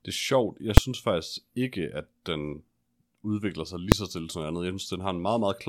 det er sjovt. Jeg synes faktisk ikke, at den udvikler sig lige så til som andet. Jeg synes, den har en meget, meget